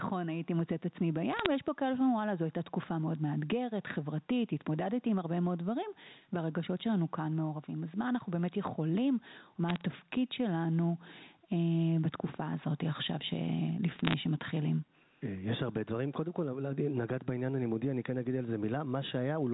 לתיכון, הייתי מוצאת את עצמי בים, ויש פה כאלה שאומרים, וואלה, זו הייתה תקופה מאוד מאתגרת, חברתית, התמודדתי עם הרבה מאוד דברים, והרגשות שלנו כאן מעורבים. אז מה אנחנו באמת יכולים, מה התפקיד שלנו אה, בתקופה הזאת עכשיו, לפני שמתחילים? יש הרבה דברים. קודם כל, נגעת בעניין הלימודי, אני כן אגיד על זה מילה. מה שהיה הוא